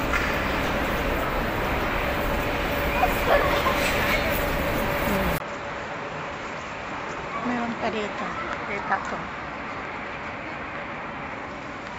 meron pa dito. Kita ko.